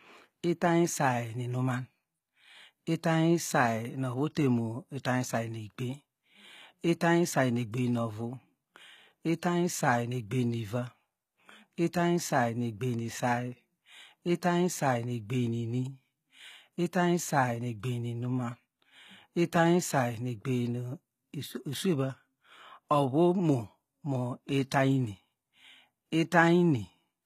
itany isay nu inuman itany isay nu ovu ote mu itay isan nu igbem itany isay nu egbem no vu itany isay nu egbem nuiva itany isay nu egbem nu isay itary isay nu egbem mi ini itary isay nu egbem mu ini itany isay nu egbem nu ishieva ovu omo mu itany ini itany ini